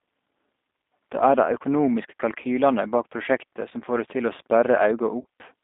Det er dei økonomiske kalkylane bak prosjektet som får oss til å sperra auga opp.